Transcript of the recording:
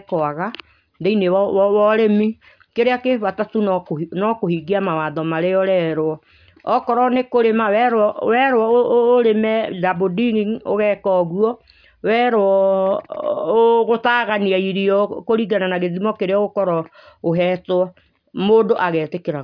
mekwaga thĩiniĩ wa ũrĩmi. Kĩrĩa kĩ bata tu no kũhingia mawatho marĩa ũrerwo, okorwo nĩ kũrĩma werwo ũrĩme double digging ũgeka ũguo, werwo gũtagania irio kũringana na gĩthimo kĩrĩa ũgũkorwo ũhetwo, mũndũ agetĩkĩra